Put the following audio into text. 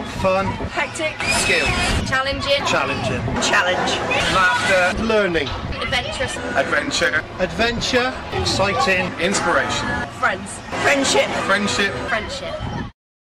Fun. Hectic. skills, Challenging. Challenging. Challenge. Laughter. Learning. Adventurous. Adventure. Adventure. Exciting. Inspiration. Friends. Friendship. Friendship. Friendship.